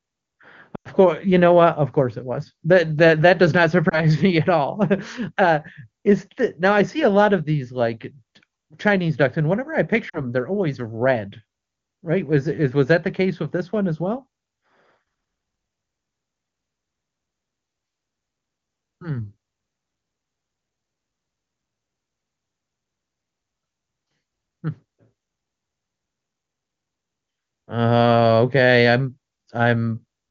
of course. You know what? Of course it was. That that that does not surprise me at all. Uh, is the, now I see a lot of these like Chinese ducks, and whenever I picture them, they're always red. Right? Was is was that the case with this one as well? Hmm. hmm. Uh, okay. I'm I'm